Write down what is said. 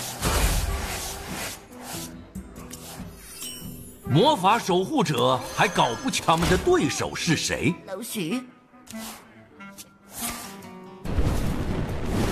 法守护者还搞不清他们的对手是谁。